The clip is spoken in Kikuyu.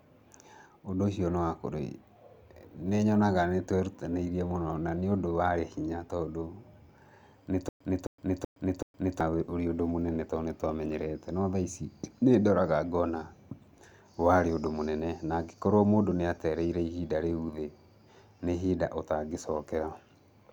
Ũndũ ũcio nũwakũrĩ nĩnyonaga nĩtwerũtanĩirie mũno na nĩũndũ warĩ hinya tondũ tũtionaga ũrĩ ũndũ mũnene tondũ nĩtwamenyerete no tha ici nĩndoraga ngona warĩ ũndũ mũnene na angĩkorwo mũndũ nĩatereire ihinda rĩũ thĩ, nĩihinda ũtangĩcokera